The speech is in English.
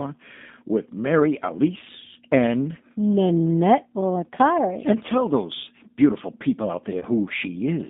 with Mary Alice and Nanette Licari. And tell those beautiful people out there who she